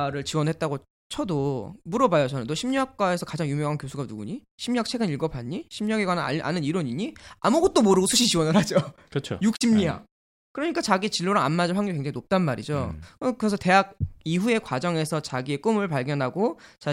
지원했다고 쳐도 물어봐요 저는 너 심리학과에서 가장 유명한 교수가 누구니? 심리학 책은 읽어봤니? 심리학에 관한 알, 아는 이론이니? 아무것도 모르고 수시 지원을 하죠. 그렇죠. 육심리학. 네. 그러니까 자기 진로랑 안 맞을 확률이 굉장히 높단 말이죠. 음. 어, 그래서 대학 이후의 과정에서 자기의 꿈을 발견하고